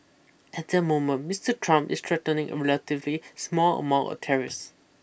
at the moment Mister Trump is threatening a relatively small amount of tariffs